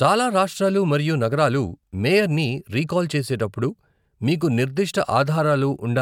చాలా రాష్ట్రాలు మరియు నగరాలు మేయర్ని రీకాల్ చేసేటప్పుడు, మీకు నిర్ధిష్ట ఆధారాలు